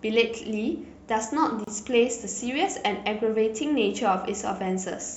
belatedly does not displace the serious and aggravating nature of his offences